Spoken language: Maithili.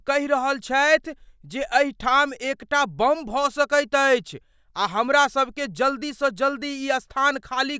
कहि रहल छथि जे एहि ठाम एक टा बम भऽ सकैत अछि आ हमरा सभकेँ जल्दीसँ जल्दी ई स्थान खाली